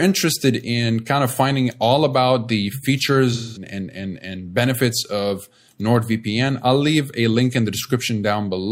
interested in kind of finding all about the features and, and, and benefits of NordVPN, I'll leave a link in the description down